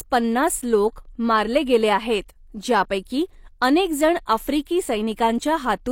पन्नास लोक मारले गेले आहेत, ज्यापैकी अनेक जण आफ्रिकी सैनिकांच्या हातून